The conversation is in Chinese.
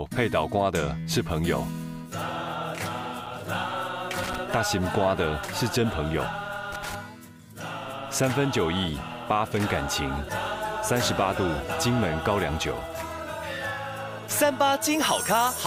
配倒瓜的是朋友，大心瓜的是真朋友。三分酒意，八分感情，三十八度金门高粱酒，三八金好咖，好